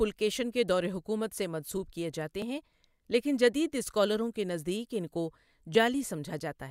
پُلکیشن کے دورِ حکومت سے منسوب کیے جاتے ہیں، لیکن جدید اسکالروں کے نزدیک ان کو جعلی سمجھا جاتا